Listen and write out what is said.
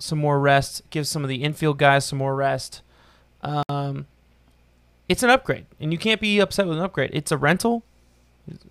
some more rest, gives some of the infield guys some more rest. Um, it's an upgrade, and you can't be upset with an upgrade. It's a rental. His